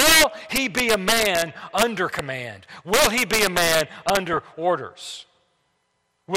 Will he be a man under command? Will he be a man under orders? Will